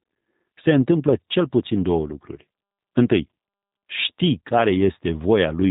se întâmplă cel puțin două lucruri. Întâi, știi care este voia lui